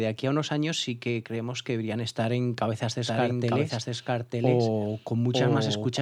de aquí a unos años sí que creemos que deberían estar en cabezas de escarteles o con muchas más escuchas